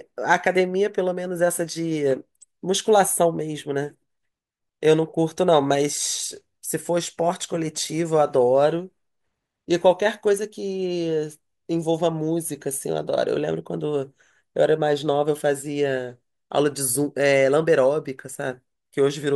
a academia, pelo menos essa de musculação mesmo, né? Eu não curto não, mas se for esporte coletivo, eu adoro. E qualquer coisa que envolva música, assim, eu adoro. Eu lembro quando eu era mais nova, eu fazia aula de zum, é, lamberóbica, sabe? Que hoje virou